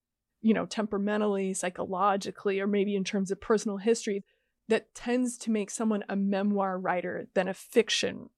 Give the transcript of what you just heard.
you know, temperamentally, psychologically, or maybe in terms of personal history that tends to make someone a memoir writer than a fiction